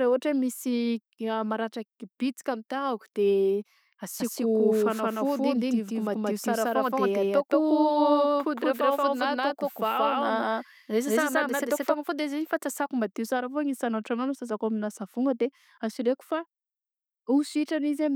rehefa ôhatra misy maratra kel- bitsika amy tagnako de asiako fanafody igny dioviko madio tsara foagna de ataoko podra fagnafody gna ataoko vahoana de sasana na de sy ataoko fagnafody azy igny fa sasako madio sara foagna isanandrosanandro sasako amigna savogna de asireko fa ho sitragna izy